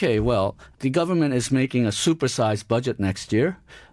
well, the government is making a supersized budget next year,